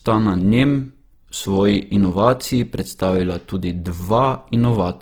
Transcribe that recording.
sta na njem svoji inovaciji predstavila tudi dva inovatorja